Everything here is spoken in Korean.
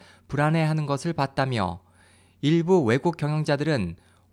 불안해하는 것을 봤다며 일부 외국 경영자들은